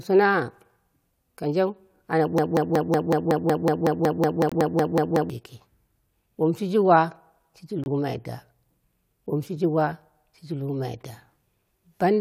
sana'a kanjeu ana ɓonji yiki, wom shiji wa shiji lumai da, wom shiji wa shiji lumai da, banda,